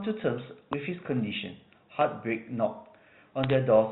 to terms with his condition heartbreak knocked on their doors